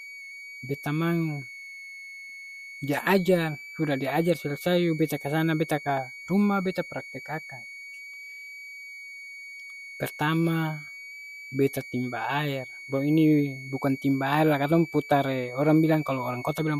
Be tamang dia ajar, sudah dia ajar selesai yo beta kasana, beta ka rumah, beta praktek akang. Pertama beta timba aer. Baru ini bukang timba aer la katong putar e orang bilang kalo orang kota bilang